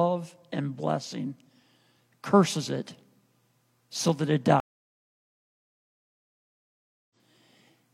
love and blessing curses it so that it